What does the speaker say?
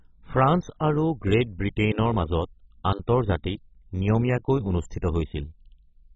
France আৰু great ব্ৰিটেইনৰ মাজত আন্তৰ্জাতিক নিয়মীয়াকৈ অনুষ্ঠিত হৈছিল।